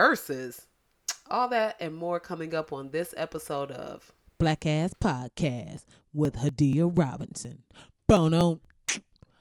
verses. All that and more coming up on this episode of Black Ass Podcast with Hadiyah Robinson. Bono.